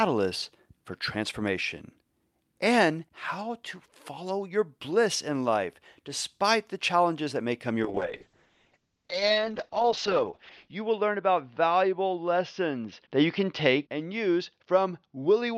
catalyst for transformation and how to follow your bliss in life despite the challenges that may come your way. And also, you will learn about valuable lessons that you can take and use from Willy